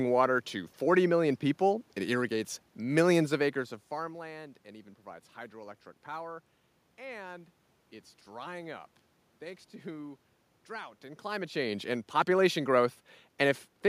water to 40 million people. It irrigates millions of acres of farmland and even provides hydroelectric power. And it's drying up thanks to drought and climate change and population growth. And if